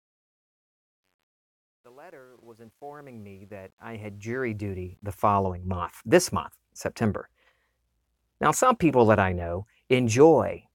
here in Louisiana. The letter was informing me that I had jury duty the following month, this month, September. Now, some people that I know enjoy